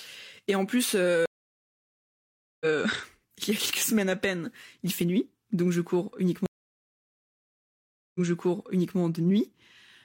Et en plus, il y a quelques semaines à peine, il fait nuit, donc je cours uniquement de nuit.